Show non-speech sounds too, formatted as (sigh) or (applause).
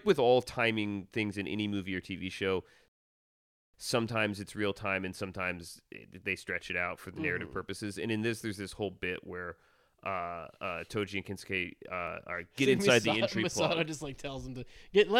with all timing things in any movie or TV show, sometimes it's real time and sometimes it, they stretch it out for the narrative mm-hmm. purposes. And in this, there's this whole bit where uh, uh, Toji and Kensuke uh, are get (laughs) inside the entry Misato plug. just like tells them to get let